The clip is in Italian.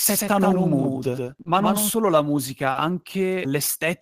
Settano un mood, ma non solo la musica, anche l'estetica